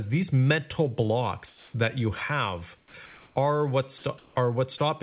these mental blocks that you have are what's are what's stopping